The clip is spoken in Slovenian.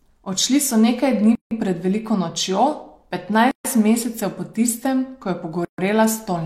Odšli so nekaj dni pred veliko nočjo, petnajst mesecev po tistem, ko je pogorela